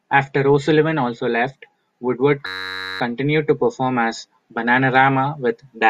After O'Sullivan also left, Woodward continued to perform as Bananarama with